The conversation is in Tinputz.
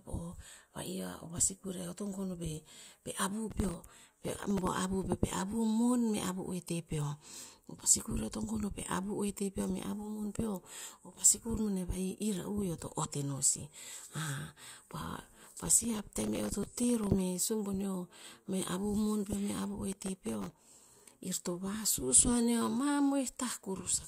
pano. Va'ih a va sikur eo to gon o pen avu peo. bua avu peo, peh avu mon meh avu oeteh peo. Vasikur non va'ih ira'u eoh to ot noh sih pa- pasi haptem eoh to teh romeh subuneo meh avu mon peo me avu oete peo. Ir to vasus aneo mamoih tah kurus